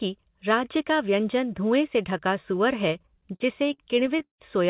राज्य का व्यंजन धुएँ से ढका सूअर है जिसे किण्वित